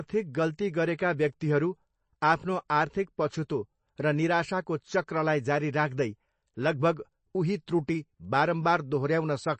आर्थिक गल्ती गरेका व्यक्तिहरू आफ्नो आर्थिक पछुतो र निराशाको चक्रलाई जारी राख्दै, लभग उही त्रुटि बारम्बार दोहोऱ्याउन